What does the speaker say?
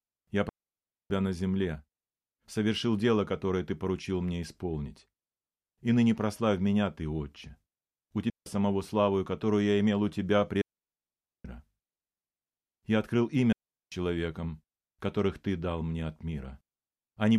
Я тебя на земле, совершил дело, которое ты поручил мне исполнить. И ныне прославь меня, ты, отче. У тебя самого славу, которую я имел у тебя прежде мира. Я открыл имя человеком, которых ты дал мне от мира. Они